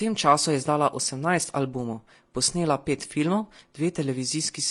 tem času je izdala osemnajst albumov, posnela pet filmov, dve televizijski